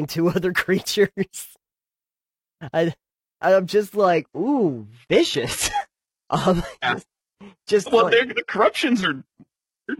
two other creatures. I I'm just like, ooh, vicious. um, yeah. just, just well, like, the corruptions are